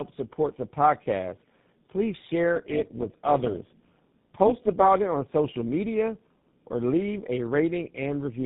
support the podcast, please share it with others. Post about it on social media or leave a rating and review.